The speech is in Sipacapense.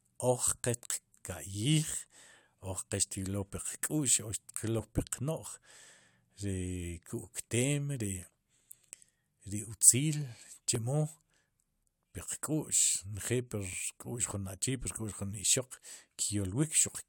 oj qe xtiqka'yij, ojqe xtlow puq ku'x oj xtlow puq no'j, ri ku'kteem, ri ri utziil, chemo, piq k'u'x njel pu rk'u'x jun achii, pu rk'ux jun ixoq kyolwik xuqke